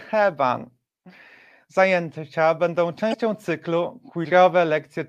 Heban. Zajęcia będą częścią cyklu Queerowe lekcje